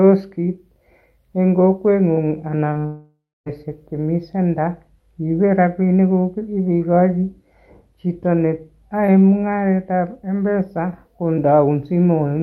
kioski en kokweng'ung' ana tugoshek chemi center iibe rapiniguk ibekoji jito neyoe mung'aretab Mpesa kondeun simoing'ung'